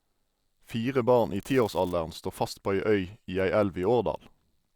Fire barn i tiårsalderen står fast på ei øy i ei elv i Årdal.